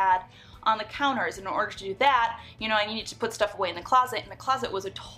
had on the counters. And in order to do that, you know, I needed to put stuff away in the closet, and the closet was a